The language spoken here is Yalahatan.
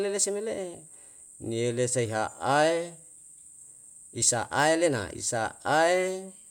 lese me le'e niele sai ha'ae i sae lena, i sa'ae